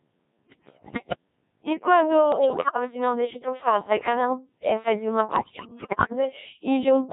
E quando falava assim, não, deixa que eu faço. Aí cada um eh, fazia uma parte em casa e juntava